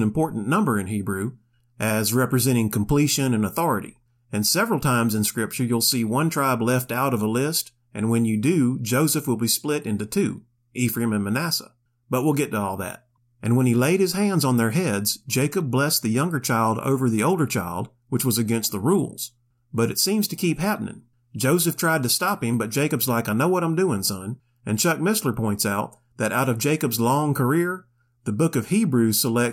important number in Hebrew as representing completion and authority. And several times in scripture you'll see one tribe left out of a list, and when you do, Joseph will be split into two, Ephraim and Manasseh. But we'll get to all that. And when he laid his hands on their heads, Jacob blessed the younger child over the older child, which was against the rules. But it seems to keep happening. Joseph tried to stop him, but Jacob's like, I know what I'm doing, son. And Chuck Missler points out that out of Jacob's long career, the book of Hebrews selects